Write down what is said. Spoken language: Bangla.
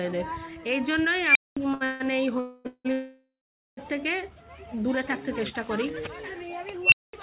এদের এই জন্যই মানে এই হোলির থেকে দূরে থাকতে চেষ্টা করি